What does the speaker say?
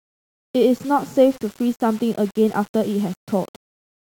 it is not safe to freeze something again after it has thawed